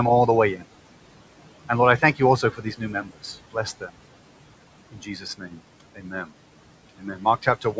them all the way in. And Lord, I thank you also for these new members. Bless them. In Jesus' name, amen. Amen. Mark chapter